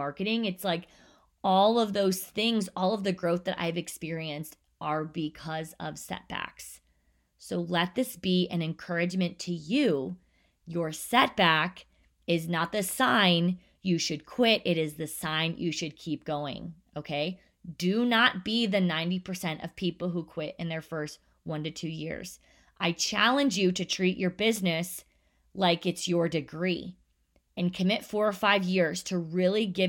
marketing, it's like all of those things, all of the growth that I've experienced are because of setbacks. So let this be an encouragement to you. Your setback is not the sign you should quit, it is the sign you should keep going, okay? Do not be the 90% of people who quit in their first 1 to 2 years. I challenge you to treat your business like it's your degree and commit four or five years to really giving